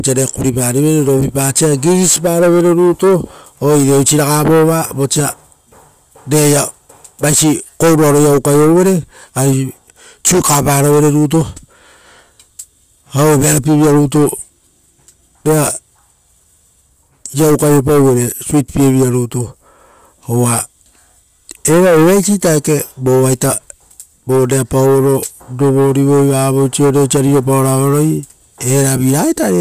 rera kuriparivere rovipasa girisi parovere rutu. Oire oisi raga vova vosa reraia vaisiaroia ukaio-uvere, ari suka parovere rutu, auo vearopie vira rutu, rera iaa ukaio pauvere suit pievira rutu. Uva era evaisita ekee vovaita vo rera pauoro, rovurivoi vavoisiore osa riropaoro avaroi era viaita ari